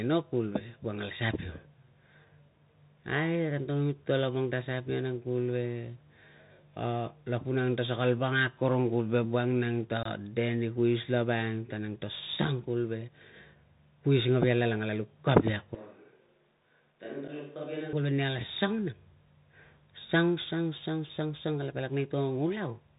aino, kuvul ve woang kala sap ia. Ai, na antok imitol, a woang ka sap ia kuvul ve a lapun ang te sakalvanga akorong kul ve woang nang, ta de ni kuis lava ang tan ang ta sang kuvul ve kuis i ngavia ang kala luk kap ia akorong. Tan ang ka luk kap ia, kuvul ve nia kala sang nang. Sang, sang, sang, sang, sang, kala palak nei tongong ulau,